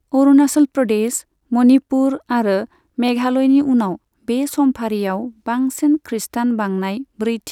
अरुणाचल प्रदेश, मनिपुर आरो मेघालयनि उनाव बे समफारियाव बांसिन खृस्टान बांनाय ब्रैथि